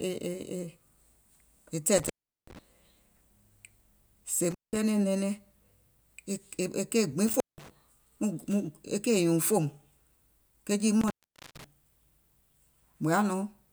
nyaaŋ e tɛ̀ɛ̀tɛ̀ɛ̀ sèè kɛɛnɛ̀ŋ nɛɛnɛŋ, e kaì muŋ muŋ e kèì nyùùŋ fòùm, ke jii mùŋ yaà nɔŋ